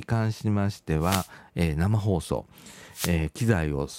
関しましては、えー、生放送、えー、機材をす